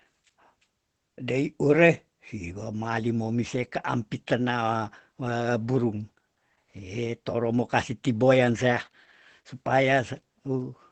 dei ure si wemali momiseka ampitena burung heh toro mokasi tiboyanseah supaya se uh,